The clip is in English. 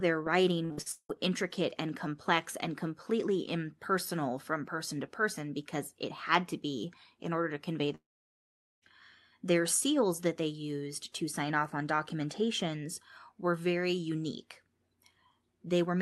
their writing was so intricate and complex and completely impersonal from person to person because it had to be in order to convey the their seals that they used to sign off on documentations were very unique. They were